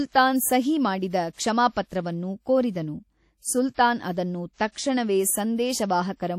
ಸುಲ್ತಾನ್ ಸಹಿ ಮಾಡಿದ ಕ್ಷಮಾಪತ್ರವನ್ನು ಕೋರಿದನು, ಸುಲ್ತಾನ್ ಅದನ್ನು ತಕ್ಷಣವೇ ಸಂದೇಶವಾಹಕರ